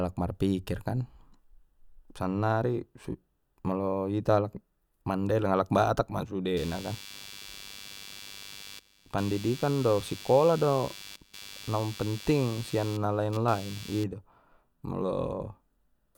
alak marpikir kan sannari molo hita alak mandailing alak batak ma suden kan pandidikan do sikola do na um penting sian na lain lain i do molo